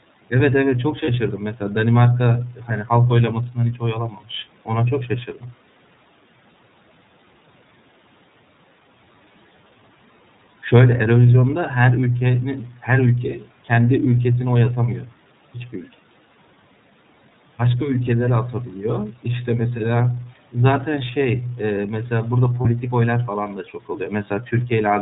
Evet evet çok şaşırdım. Mesela Danimarka hani halk oylamasından hiç oy alamamış. Ona çok şaşırdım. Şöyle Eurovision'da her ülkenin her ülke kendi ülkesine oy atamıyor. Hiçbir ülke. başka ülkelere atabiliyor. İşte mesela zaten şey e, mesela burada politik oylar falan da çok oluyor. Mesela Türkiye ile